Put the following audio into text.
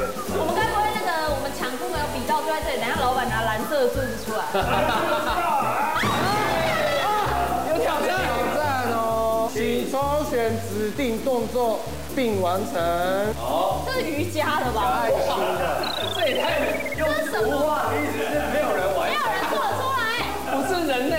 怨。我们该不会那个我们强布没有比到，就在这里。等下老板拿蓝色的柱子出来。选指定动作并完成。哦，这是瑜伽的吧？爱心的，这也太……这是什么？哇，一直是没有人玩，没有人做得出来，不是人